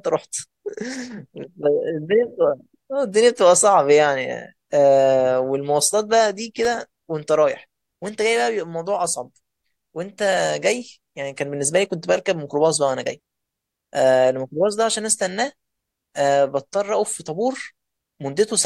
انت رحت الدنيا بتبقى آه، الدنيا بتبقى صعبة يعني آه والمواصلات بقى دي كده وانت رايح وانت جاي بقى بيبقى الموضوع اصعب وانت جاي يعني كان بالنسبة لي كنت بركب ميكروباص بقى وانا جاي آه الميكروباص ده عشان استناه آه بضطر اقف في طابور مدته